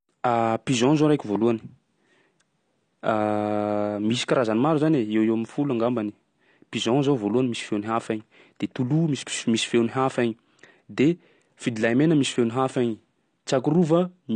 Pigeon zao araiky voalohany, misy karazany maro zany e, eo ho eo am'folo angambany. Pigeon zao voalohany misy feony hafa igny, de toloha mis- pis- misy feony hafa igny, de fidilahimena misy feony hafa igny, tsakorova